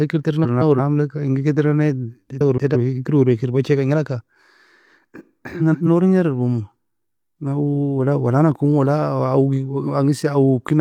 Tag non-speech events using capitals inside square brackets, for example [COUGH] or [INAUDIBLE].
hiker tern nannae werweadan aemileka, enga edir nai [HESITATION] tedon werwea hikr wereaka erbaierka, inga algka [NOISE] enga nourin gair erbair mo, [HESITATION] wala nalkomo, wala [HESITATION] angise a wookin